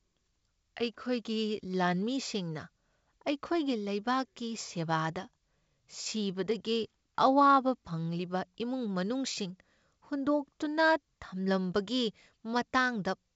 ꯑꯩꯈꯣꯏꯒꯤ ꯂꯥꯟꯃꯤꯁꯤꯡꯅ ꯑꯩꯈꯣꯏꯒꯤ ꯂꯩꯕꯥꯛꯀꯤ ꯁꯦꯕꯥꯗ ꯁꯤꯕꯗꯒꯤ ꯑꯋꯥꯕ ꯐꯪꯂꯤꯕ ꯏꯃꯨꯡ ꯃꯅꯨꯡꯁꯤꯡ ꯍꯨꯟꯗꯣꯛꯇꯨꯅ ꯊꯝꯂꯝꯕꯒꯤ ꯃꯇꯥꯡꯗ